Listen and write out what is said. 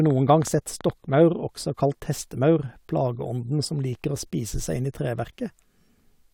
noen gang sett stokkmaur, også kalt hestemaur , plageånden som liker å spise seg inn i treverket?